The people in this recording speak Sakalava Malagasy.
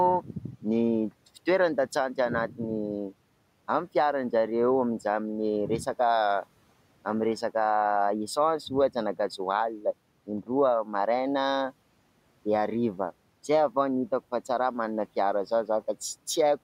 ny fitoeran-dasantsy anatin'ny, amin'ny fiaranjareo, aminza- amin'ny resaka ami'ny resaka esansy ohatra na gazoaly, indroa, maraina de hariva, zay avao no hitako fa tsa raha mana fiara zao zaho ka tst